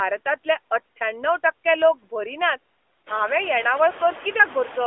भारतांतले अठ्ठ्याण्णव टक्के लोक भरिनात, हांवें येणावळ कर कित्याक भरचो?